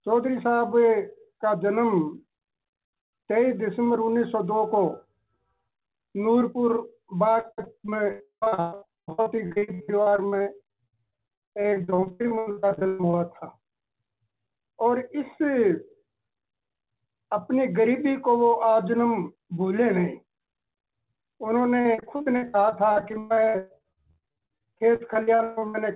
चौधरी साहब का जन्म 23 दिसंबर 1902 को नूरपुर बागपत में हुआ बहुत ही गरीब परिवार में एक झोंपड़ी में उनका जन्म हुआ था और इस अपनी गरीबी को वो आजन्म भूले नहीं उन्होंने खुद ने कहा था कि मैं खेत खलियानों में मैंने